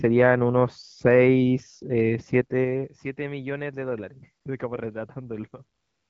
serían unos 6, siete siete millones de dólares, estoy como retratándolo.